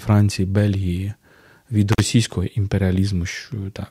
Франції, Бельгії від російського імперіалізму, що так,